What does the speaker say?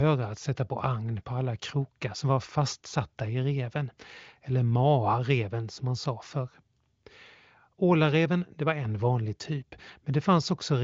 göra att sätta på agn på alla krokar som var fastsatta i reven, eller maa reven som man sa förr. Ålareven det var en vanlig typ, men det fanns också